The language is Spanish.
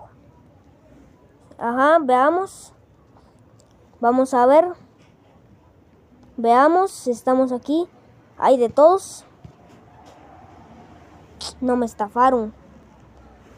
Ajá, veamos. Vamos a ver. Veamos, estamos aquí. Hay de todos. No me estafaron.